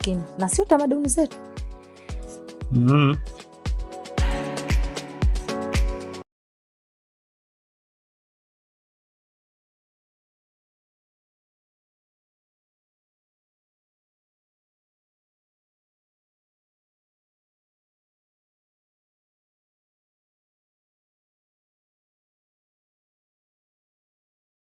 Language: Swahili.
lakini na sio tamaduni zetu. mm -hmm.